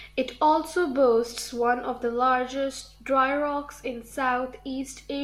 It also boasts one of the largest dry docks in South East